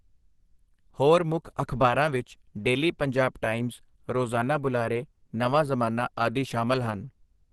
ਹੋਰ ਮੁੱਖ ਅਖ਼ਬਾਰਾਂ ਵਿੱਚ ਡੇਲੀ ਪੰਜਾਬ ਟਾਈਮਜ਼, ਰੋਜ਼ਾਨਾ ਬੁਲਾਰੇ, ਨਵਾਂ ਜ਼ਮਾਨਾ ਆਦਿ ਸ਼ਾਮਲ ਹਨ।